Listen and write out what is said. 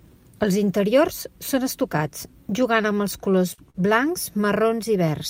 Els interiors són estucats, jugant amb els colors blancs, marrons i verds.